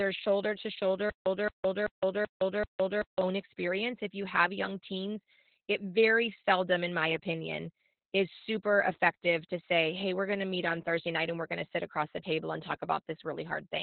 there's shoulder to shoulder. own experience, if you have young teens, it very seldom, in my opinion, is super effective to say, hey, we're going to meet on Thursday night and we're going to sit across the table and talk about this really hard thing.